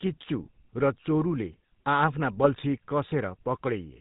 किच्चू र चोरूले आआफ्ना बल्छी कस्सेर पकडिए।